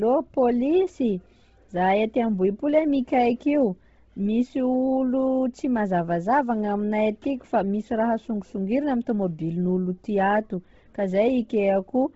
pôlisy, zahay aty Ambohipo lay mikaiky io, misy olo tsy mazavazava agnaminay atiky fa misy raha songisongiriny amin'ny tômôbilin'olo ty ato ka zay ikehako io